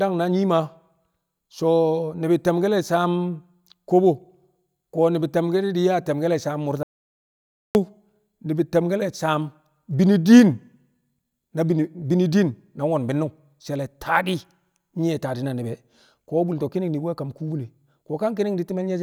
dang na nyii Maa so̱ ni̱bi̱ te̱mke̱l le̱ saam kobo ko̱ ni̱bi̱ te̱m yaa te̱mke̱l saam Murtala ni̱bi̱ te̱mke̱l le̱ saam bini din na bini bini din na won bi̱nnu̱ng she̱l le̱ taadi̱ nyi̱ye̱ taadi̱ na ni̱bi̱ e̱ ko̱ bu̱lto̱ ki̱ni̱ng ni̱bi̱ we̱ kam kubine ko̱ ka ki̱ni̱ng di̱ ti̱me̱l nye̱